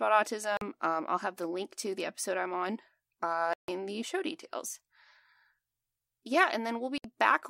about autism, um, I'll have the link to the episode I'm on uh, in the show details. Yeah, and then we'll be back